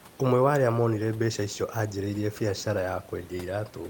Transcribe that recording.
ũmwe wa arĩa monire mbeca icio anjĩrĩirie biacara ya kwendia iratũ.